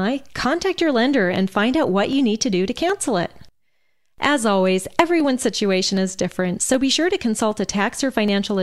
contact your lender and find out what you need to do to cancel it. As always, everyone's situation is different, so be sure to consult a tax or financial